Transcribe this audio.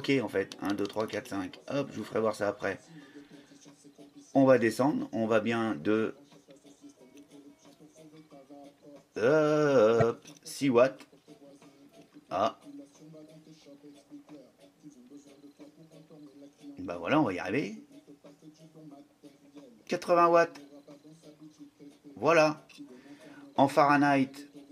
loqué en fait. 1, 2, 3, 4, 5. Hop, je vous ferai voir ça après. On va descendre. On va bien de... 6 euh, watts Ah, Bah voilà, on va y arriver. 80 watts. Voilà. En Fahrenheit,